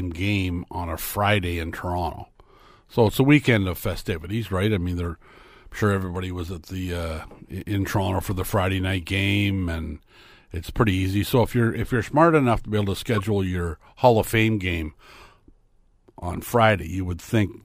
game on a Friday in Toronto, so it's a weekend of festivities, right? I mean, they're I'm sure everybody was at the uh, in Toronto for the Friday night game and it's pretty easy. So if you're if you're smart enough to be able to schedule your Hall of Fame game on Friday, you would think